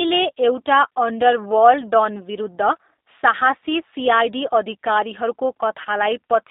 एउटा अन्डरवर्ल्ड डनविरुद्ध साहसी सिआइडी अधिकारीहरूको कथालाई